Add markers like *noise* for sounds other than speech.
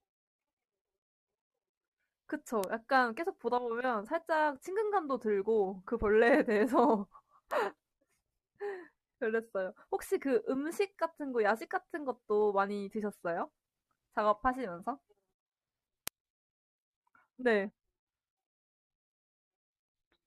그쵸. 약간 계속 보다 보면 살짝 친근감도 들고 그 벌레에 대해서 *laughs* 그랬어요. 혹시 그 음식 같은 거 야식 같은 것도 많이 드셨어요? 작업하시면서? 네.